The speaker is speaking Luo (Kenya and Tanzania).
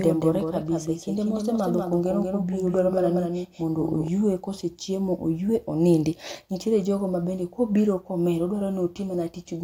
odembore kabisa ekinde ma osemadho konge no ko obiro odwaro mana ni oywe, ko osechiemo oywe ,onindi . Nitie jo go ma ko obiro ko omer odwa mana ni otim mana tich